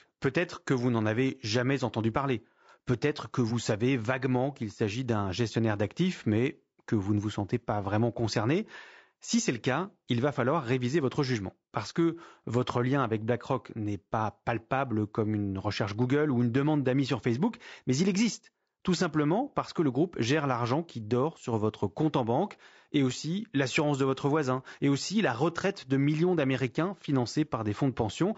Peut-être que vous n'en avez jamais entendu parler. Peut-être que vous savez vaguement qu'il s'agit d'un gestionnaire d'actifs, mais que vous ne vous sentez pas vraiment concerné. Si c'est le cas, il va falloir réviser votre jugement, parce que votre lien avec BlackRock n'est pas palpable comme une recherche Google ou une demande d'amis sur Facebook, mais il existe, tout simplement parce que le groupe gère l'argent qui dort sur votre compte en banque, et aussi l'assurance de votre voisin, et aussi la retraite de millions d'Américains financés par des fonds de pension,